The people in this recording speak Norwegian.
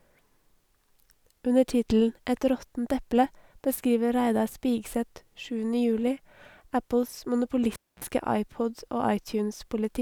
Under tittelen "Et råttent eple" beskriver Reidar Spigseth sjuende juli Apples monopolistiske iPod- og iTunes-politikk.